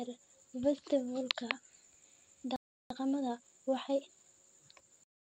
festivallada dhaqameed